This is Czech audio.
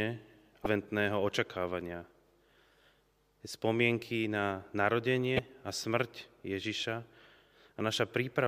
adventného očakávania. Spomienky na narodenie a smrť Ježiša a naša príprava